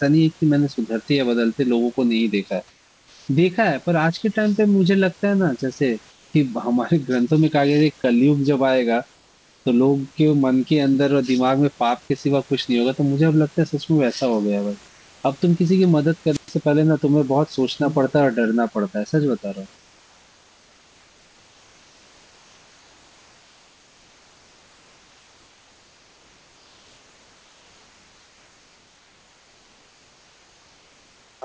नहीं है कि मैंने सुधरते या बदलते लोगों को नहीं देखा है देखा है पर आज के टाइम पे मुझे लगता है ना जैसे कि हमारे ग्रंथों में कहा गया है कि कलयुग जब आएगा तो लोग के मन के अंदर और दिमाग में पाप के सिवा कुछ नहीं होगा तो मुझे अब लगता है सच में वैसा हो गया है भाई अब तुम किसी की मदद करने से पहले ना तुम्हें बहुत सोचना पड़ता है और डरना पड़ता है सच बता रहा हूँ